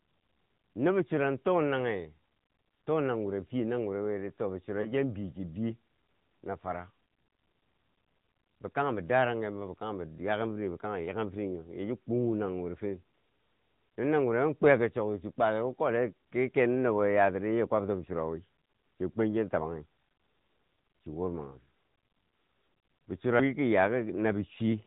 nobi chura to naghe to nangure fiye nangure wiye ri to bi sura chiyan biye chi biye na fara bikaghembo daranghen fo, bi kanghembo yaken firen bi kanghembo yaken firen nyo yachi kukhu nangure firen no nangureu an kwiya ki chok chi kwa ki kole ki keno nubo yatiri, yachi kwabti bi chura wii chii kwen chiin tabanghi, chi wobranghum bi chura ki yaki na bi chiwe.